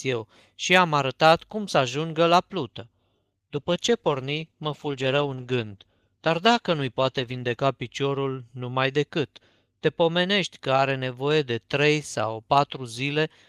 eu și am arătat cum să ajungă la plută. După ce porni, mă fulgeră un gând. Dar dacă nu-i poate vindeca piciorul, numai decât. Te pomenești că are nevoie de trei sau patru zile